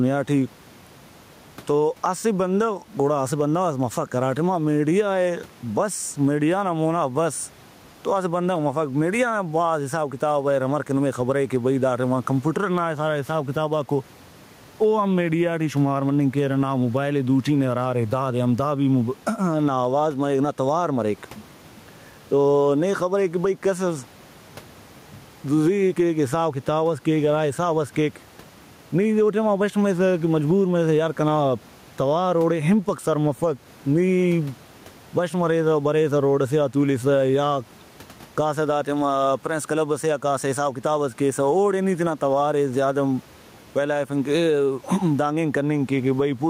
دنیا ٹی تو اسہ بندغ گڑا اسہ بندغس مفک ہرا ٹائما میڈیائے بس میڈیا نا مونا بس تو اسہ بندغ مفک۔ میڈیا نا بھاز حساب کتاب اریر امر کہ نمے خبرے کہ بھئی دا ٹائما کمپیوٹر نا حساب کتاباکو او ہم میڈیا ٹی شمار مننگ کیرہ نا موبائل ئے دُوٹی نے ارے دادے ہم دا بھی(voice)نا آواز مریک نا توار مریک تو نے خبرے کہ بھئی کسس دُزی کیک حساب کتابس کیک ہرا حسابس کیک نی او ٹائما بش مریسہ مجبور مریسہ یار کنا توار اوڑے ہنپک سر مفک نی بش مریسہ بریسہ روڈ ئسے آ تولسہ یا کاسہ دا ٹائما پریس کلب سے آ کاسہ حساب کتاب ئس کیسہ اوڑے نی تینا توارے زیادہ پھیلائفنگ دانگ اینگ کننگ کے کہ بھئی